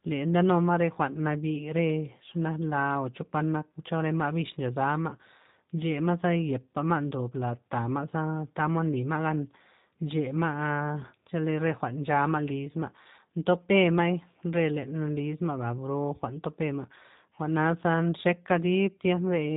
le ndenu ma' re jwa'n nabire xa nak la'ba cho kuan xo re ma' bixa ncha zal ma' nche ma'y ze yepa ma' ndob lad ta ma'za tamod nly ma' gan nche ma' che le re jwa'n lis'ma, nto pema'y re len lis ma' bro jwa'n ntopema' jwa'naza nchek dib tiem be